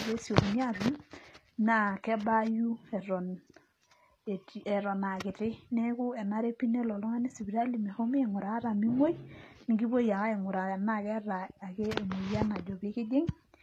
pesiokini atum naa kebaayu eton, eton aa kiti .Neeku enare pi nelo oltungani sipitali mehomi ainguraa ata memwoi ,nikipuoi ake ainguraa tenaa keeta ake emoyian najo peekijing,